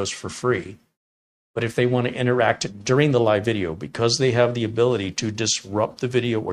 for free. But if they want to interact during the live video, because they have the ability to disrupt the video or